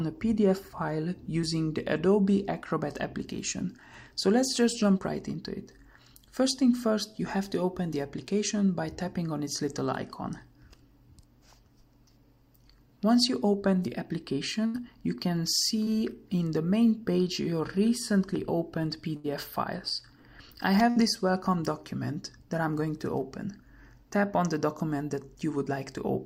a PDF file using the Adobe Acrobat application. So let's just jump right into it. First thing first, you have to open the application by tapping on its little icon. Once you open the application, you can see in the main page your recently opened PDF files. I have this welcome document that I'm going to open. Tap on the document that you would like to